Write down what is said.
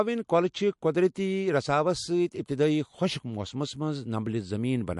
معاوِن کۄلہٕ چھِ قۄدرتی رساوس سۭتۍ ابتِدٲیی خۄشک موسمس منٛزنمبلہِ زمیٖن